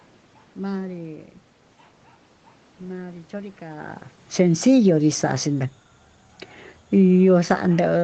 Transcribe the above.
manri manri chonri ka'a sencillo nixaxiká nii o'o xando'o